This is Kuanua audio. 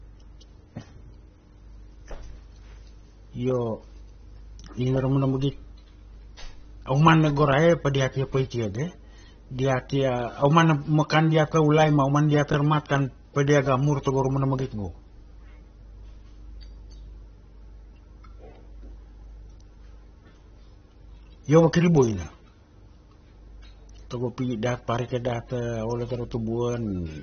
io nina ramana magit. Aumana go ra e pa diata paitia ga e? Diatia, aumana, ma kan dia taulai ma aumana dai tar mat kan, padia ga mur tago ra mana magit go. Io vakiri boina. Tago pi dat parika data olo tara tubuan,